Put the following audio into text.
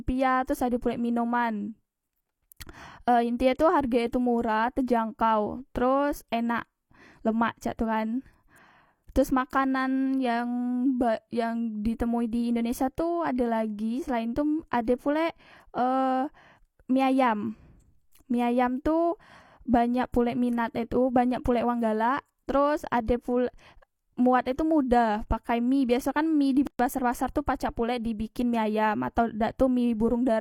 lumpia teros ade pulek minoman e intine tu hargo e tu murah terjangkau teros enak lemak cak tukan teros makanan yang ba yang ditemui di indonesia tu adelagi selaen tu ade pulek eh mie ayam mie ayam tu banyak pulek minat e tu banyak pulek wang galak teros ade pul mbuat e tu mudah pakai mie biaso e kan mie dipasar pasar tu pacak pulek dibikin mie ayam atau dak tu mie burung dara